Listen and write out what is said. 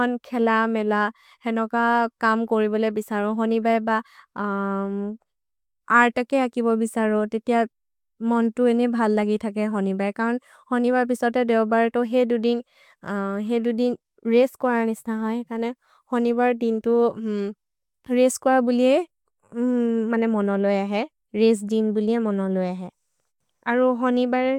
खेल, मेल, हेनोक कम् कोरिबोले बिसरो। होनिबर् ब अर्तके अकिबो बिसरो। तेतियन् मोन्तु एने भल् लगि थके होनिबर्। कौन् होनिबर् बिसते देव्बर् तो हे दु दिन् रेस् कोइ अनिस्थ है। एकने होनिबर् दिन्तु रेस् कोइ बोले मने म्ô नोलोज् अहे। रेस् दिन् बोले म्ô नोलोज् अहे। अरो होनिबर्